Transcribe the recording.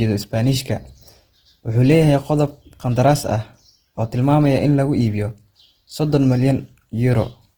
Isbaanishka wuxuu leeyahay qodob qandaraas ah oo tilmaamaya in lagu iibiyo €30 milyan.